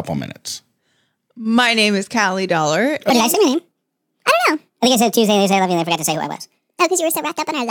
couple minutes. My name is Callie Dollar. Oh, did I say my name? I don't know. I think I said Tuesday. They said I love you, and they forgot to say who I was. Oh, because you were so wrapped up in our